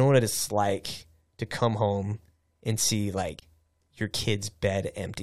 know what it's like to come home and see like your kid's bed empty.